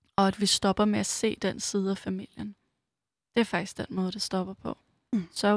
og at vi stopper med at se den side af familien. Det er faktisk den måde, det stopper på. Mm. Sørgeligt